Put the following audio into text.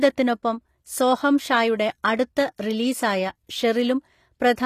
ദത്തിനൊപ്പം സോഹം ഷായുടെ അടുത്ത റിലീസായ ഷെറിലും പ്രധാന